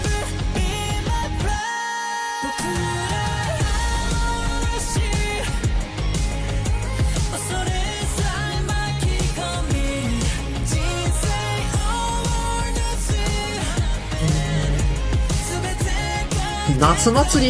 夏祭